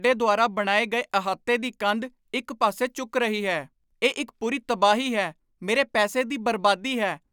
ਦੁਆਰਾ ਬਣਾਏ ਗਏ ਅਹਾਤੇ ਦੀ ਕੰਧ ਇੱਕ ਪਾਸੇ ਝੁਕ ਰਹੀ ਹੈ ਇਹ ਇੱਕ ਪੂਰੀ ਤਬਾਹੀ ਹੈ, ਮੇਰੇ ਪੈਸੇ ਦੀ ਬਰਬਾਦੀ ਹੈ,